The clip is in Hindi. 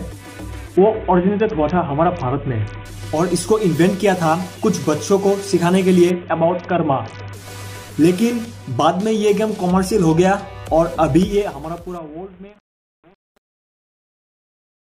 वो ओरिजिनेटेड हुआ था हमारा भारत में और इसको इन्वेंट किया था कुछ बच्चों को सिखाने के लिए अबाउट कर्मा लेकिन बाद में ये गेम कॉमर्शियल हो गया और अभी ये हमारा पूरा वर्ल्ड में मोस्ट पॉपुलर गेम है बोर्ड गेम्स